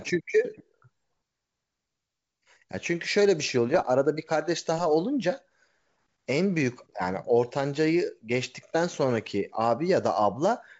çünkü ya çünkü şöyle bir şey oluyor. Arada bir kardeş daha olunca En büyük yani ortancayı geçtikten sonraki abi ya da abla